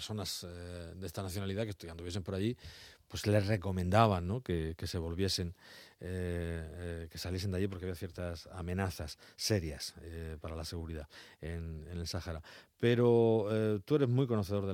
personas eh, de esta nacionalidad que anduviesen por allí, pues les recomendaban que, se volviesen, eh, eh, que saliesen de allí porque había ciertas amenazas serias para la seguridad en, en el Sáhara. Pero tú eres muy conocedor de